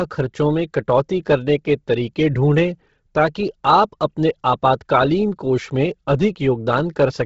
खर्चों में कटौती करने के तरीके ढूंढें ताकि आप अपने आपातकालीन कोष में अधिक योगदान कर